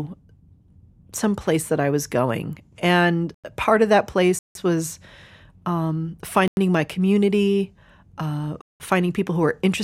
some place that I was going. And part of that place was um, finding my community, uh, finding people who are interested